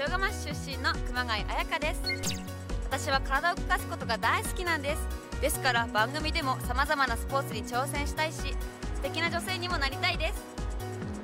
塩釜市出身の熊谷彩香です私は体を動かすことが大好きなんですですから番組でもさまざまなスポーツに挑戦したいし素敵な女性にもなりたいです